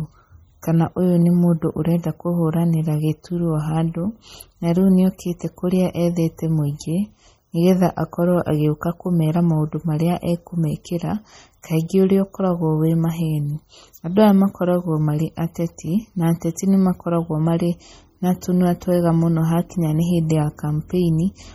kana ũyũ nũ mũndũ ũrenda kũhũranĩra gĩturwa handũ, na rĩu nĩokĩte kũrĩa ethete mũingĩ, nĩgetha akorwo agĩũka kũmera maũndũ marĩa ekũmekĩra, kaingĩ ũrĩa ũkoragwo wĩ maheni. Andũ aya makoragwo marĩ ateti, na ateti nĩ makoragwo marĩ na tũnua twega mũno hakinya nĩ hĩndĩ ya kampeini,